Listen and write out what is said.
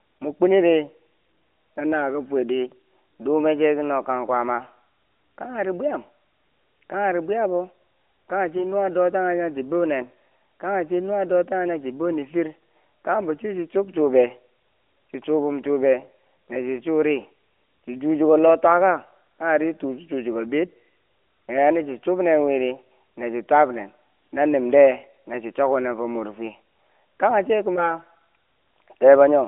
no mo kweni ri no nawiyeu ki fwerdi dumechekino kang kwama kangheri bwiyam kangheri bwiyabo kangheche nuwadotanghe nachi bonen, kanghe che nuwa dotanghe nachiya bo niifir kanghembo che chichub chube chi chuubum chuube na chichuri chi chu choko lotwaka kangheri chituu chi chwu chuko ber yanachi chub nen wiri nachiya twakumen na nemde nachiya chukwo nen fo murfowe kangheche kuma kebonyo